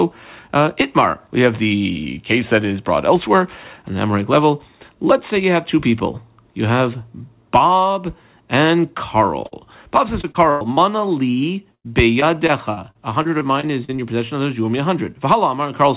uh, Itmar, we have the case that is brought elsewhere, on Amorite level. Let's say you have two people. You have Bob and Carl. Bob says to Carl, Mana li beyadecha. A hundred of mine is in your possession, others you owe me a hundred. Vahala Amar, and Carl